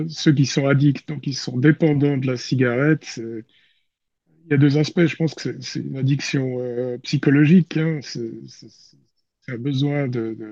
ceux qui sont addicts, donc qui sont dépendants de la cigarette, c'est- il y a deux aspects. Je pense que c'est c'est une addiction euh, psychologique. hein. C'est c'est- c'est un besoin de, de-